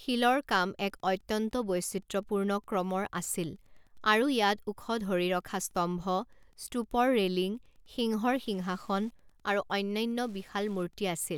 শিলৰ কাম এক অত্যন্ত বৈচিত্ৰ্যপূৰ্ণ ক্ৰমৰ আছিল আৰু ইয়াত ওখ ধৰি ৰখা স্তম্ভ, স্তূপৰ ৰেলিং, সিংহৰ সিংহাসন আৰু অন্যান্য বিশাল মূৰ্তি আছিল।